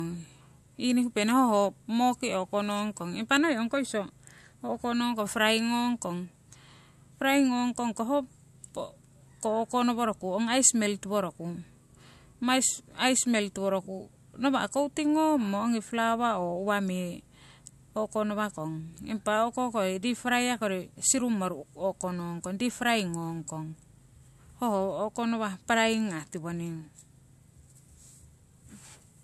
inihupenong hoho ho mooki o'konongkong. Impa noi ong koiso o'ko nongkong frying ngongkong. Frying ngongkongko ho o'konoworoku ong ice melt woroku, mice ice melt woroku nawa' coating ngommo ongi flawa oo uwami o'konowakong, impa o'ko kori deep fryer kori sirungmo ru' o'ko nongkong deep frying ngongkong, hoho o'konowah paraing ngah tiwoning.